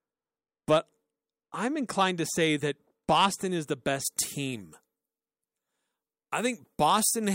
But I'm inclined to say that Boston is the best team. I think Boston